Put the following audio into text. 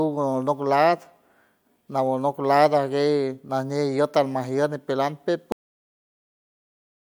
loklat nagolnok laga aguey najñe y otormaj nieren pelampe puro